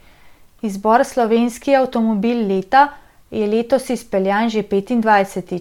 Izbor Slovenski avtomobil leta je letos izpeljan že petindvajsetič.